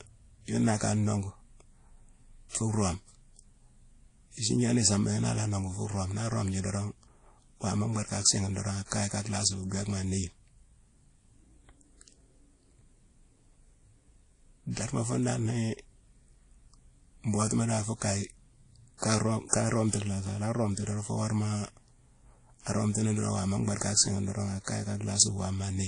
yuna aka nongu fuu roome. Isijane isama yuna a la nongu fuu roome. Naa roomji dorong, wama mbhaade ka siighine dorong, a kaye ka lhasi fu gwéghma a néyine. Darma fune nii mbootuma la a fu kaye ka-room-ka roomtu lhaasi. A la roomtu dorong fo worama aromtini dorong, wama mbhaade ka siighine dorong a kaye ka lhassi wama a